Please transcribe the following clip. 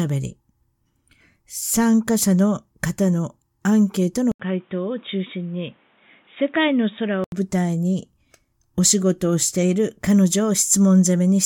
ゃべり。参加者の方のアンケートの回答を中心に世界の空を舞台にお仕事をしている彼女を質問攻めにし